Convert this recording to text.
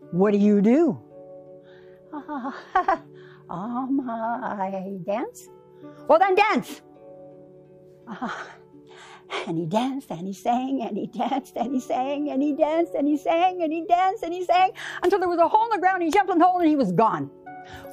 What do you do? Ah, um, I dance. Well, then dance. Ah. And he danced and he sang and he danced and he sang and he danced and he sang and he danced and he sang until there was a hole in the ground. He jumped in the hole and he was gone.